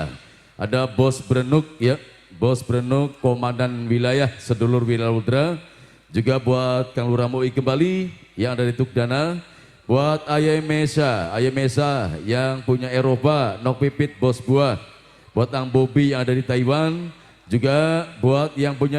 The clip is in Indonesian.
Ada bos Brenuk ya, Bos Breno, Komandan Wilayah Sedulur Wilayah Udra. juga buat Kang Lurah MUI kembali yang ada di Tukdana, buat Ayah Mesa, Ayah Mesa yang punya Eropa, Nok Pipit Bos Buah, buat Ang Bobi yang ada di Taiwan, juga buat yang punya